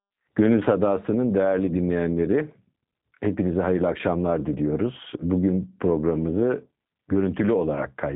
Gönül Sadası'nın değerli dinleyenleri, hepinize hayırlı akşamlar diliyoruz. Bugün programımızı görüntülü olarak